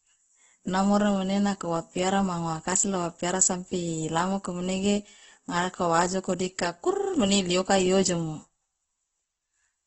namoro mane nako wa piara mangoakasi la wa piara sampe ilamoko manege ngaro ka waajoko dika kurrr mane ilioka iojomo.